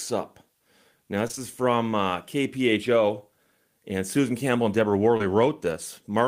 up. Now, this is from uh, KPHO, and Susan Campbell and Deborah Worley wrote this.